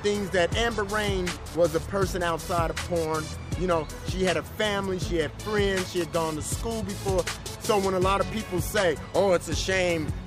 things that Amber Rayne was a person outside of porn. You know, she had a family, she had friends, she had gone to school before. So when a lot of people say, oh, it's a shame,